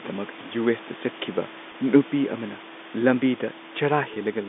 ꯌꯨ.ꯑꯦꯁ.ꯇ ꯆꯠꯈꯤꯕ ꯅꯨꯄꯤ ꯑꯃꯅ ꯂꯝꯕꯤꯗ ꯆꯔꯥ ꯍꯦꯜꯂꯒ